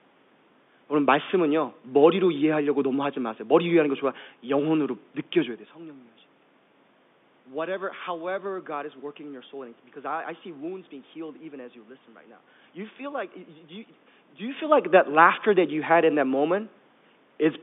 오늘 말씀은요, 머리로 이해하려고 너무 하지 마세요. 머리 이해하는 거 좋아. 영혼으로 느껴줘야 돼. 성령님이 하시는 게. whatever, however God is working in your soul, and because I, I, see wounds being healed even as you listen right now. You feel like, do you, do you feel like that laughter that you had in that moment it's